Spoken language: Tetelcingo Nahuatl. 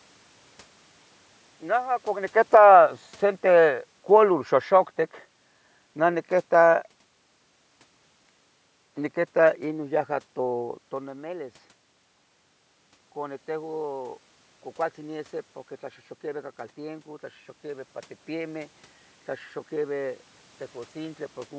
Naha cuac niquita sente queloh xoxoctic, neh niquita, niquita ino yaha to tonemilis, cuani tehua cuacualtzin isqui poqui tlaxoxoquebi cacaltenco, tlaxoxoquebi ipa tipiemeh, tlaxoxoquebi tehgutzintli poque